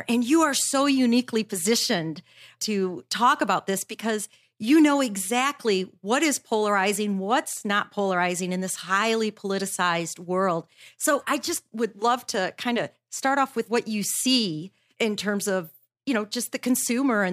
And you are so uniquely positioned to talk about this because you know exactly what is polarizing, what's not polarizing in this highly politicized world. So I just would love to kind of start off with what you see in terms of, you know, just the consumer